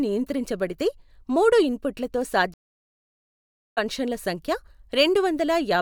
నియంత్రించబడితే, మూడు ఇన్పుట్లతో సాధ్యమయ్యే ఫంక్షన్ల సంఖ్య రెండు వందల